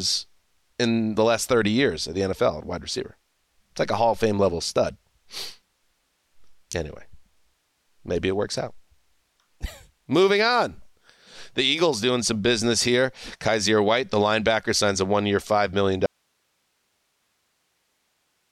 in the last 30 years of the NFL, wide receiver. It's like a Hall of Fame level stud. Anyway, maybe it works out. Moving on. The Eagles doing some business here. Kyzir White, the linebacker, signs a one year, $5 million